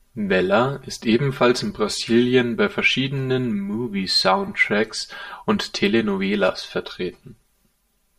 Weller ist ebenfalls in Brasilien bei verschiedenen movie soundtracks und Telenovelas vertreten.